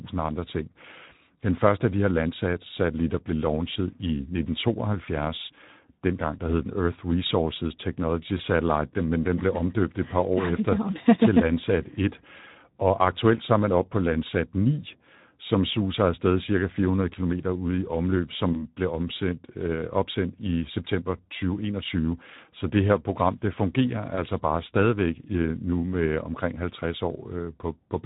tusind andre ting. Den første af de her Landsat-satellitter blev launchet i 1972. Dengang der hed den Earth Resources Technology Satellite, men den blev omdøbt et par år efter til Landsat 1. Og aktuelt så er man oppe på Landsat 9, som suser afsted ca. 400 km ude i omløb, som blev omsendt, øh, opsendt i september 2021. Så det her program, det fungerer altså bare stadigvæk øh, nu med omkring 50 år øh, på, på